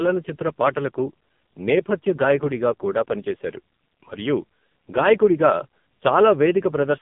చలనచిత్ర పాటలకు నేపథ్య గాయకుడిగా కూడా పనిచేశారు మరియు గాయకుడిగా చాలా వేదిక